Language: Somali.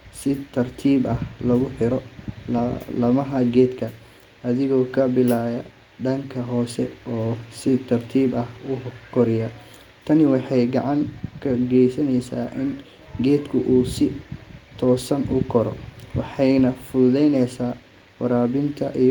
si tartiib ah loogu xiro laamaha geedka, adigoo ka bilaabaya dhanka hoose oo si tartiib ah u koraya. Tani waxay gacan ka geysanaysaa in geedka uu si toosan u koro, waxayna fududeyneysaa waraabinta iyo